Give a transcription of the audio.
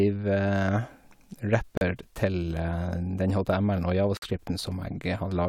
native wrapper til den HTML-en og JavaScript-en som jeg hadde